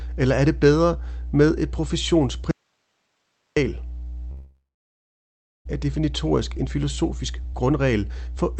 Eller er det bedre med et professionsprincip ideal – er definitorisk en filosofisk grundregel for